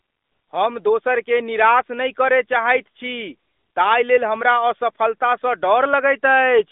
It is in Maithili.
हम दोसरकेँ निराश नहि करय चाहैत छी ताहिलेल हमरा असफलतासँ डर लगैत अछि।